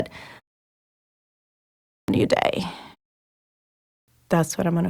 new day, that's what I'm gonna